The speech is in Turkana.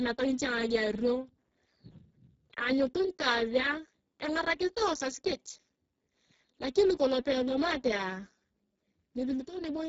ameata ngiche ngagario anyut ngikasea engarakis ta wasasi kech lakini lukolong pe esomatea ngesi lutokona iboyete